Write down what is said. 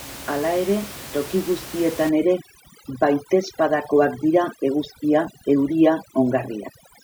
Hala ere, toki guztietan ere baitezpadakoak dira eguzkia, euria, ongarriak...